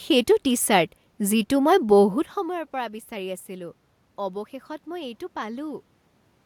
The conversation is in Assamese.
সেইটো টি ছাৰ্ট যিটো মই বহুত সময়ৰ পৰা বিচাৰি আছিলোঁ। অৱশেষত মই এইটো পালোঁ।